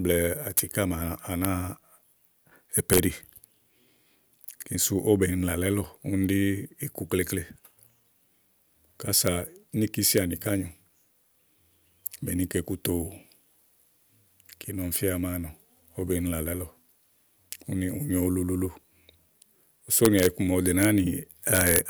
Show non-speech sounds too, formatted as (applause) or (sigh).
blɛ̀ɛ atiká màa à nàáa èpéɖì kíní sú ówó be ni làlà ílɔ. kíni ɖí iku klekle kása níìkísì àni ká nyòo be ni kè iku tòo kíni ɔmi fíà à màáa nɔ. be ni làlà ílɔ úni ù nyo ululuulu ùú sonìà iku ma ɔwɔ dò nàáa nì (hesitation)